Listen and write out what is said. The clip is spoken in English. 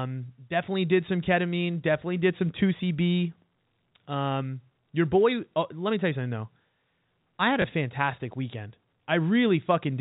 Um, definitely did some ketamine. Definitely did some 2C-B. Um, your boy. Oh, let me tell you something though. I had a fantastic weekend. I really fucking